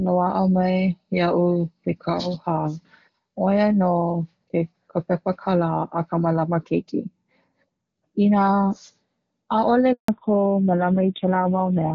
loaʻa mai iaʻu ke kauhā ʻoia no ka pepa kālā aka malama keiki inā ʻaʻole lākou malama i kela mau mea